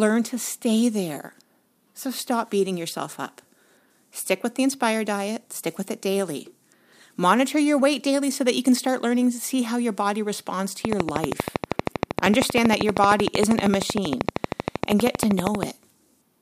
learn to stay there. So stop beating yourself up. Stick with the Inspire diet, stick with it daily. Monitor your weight daily so that you can start learning to see how your body responds to your life. Understand that your body isn't a machine and get to know it.